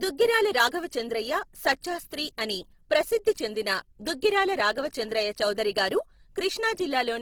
దుగ్గిరాల రాఘవచంద్రయ్య సఛ్చాస్త్రి అని ప్రసిధ్ధిచెందిన దుగ్గిరాల రాఘవచంద్రయ్య చౌదరి గారు కృష్ణాజిల్లా లోని